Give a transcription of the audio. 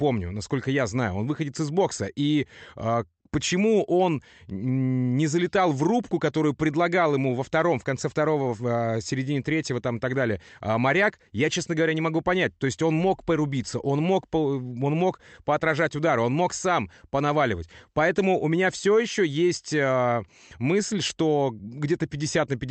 помню, насколько я знаю. Он выходец из бокса. И а, почему он не залетал в рубку, которую предлагал ему во втором, в конце второго, в а, середине третьего там и так далее, а, моряк, я, честно говоря, не могу понять. То есть он мог порубиться, он мог, он мог поотражать удары, он мог сам понаваливать. Поэтому у меня все еще есть а, мысль, что где-то 50 на